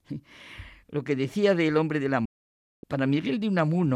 Lo que decía del hombre de la Para Miguel de Unamuno,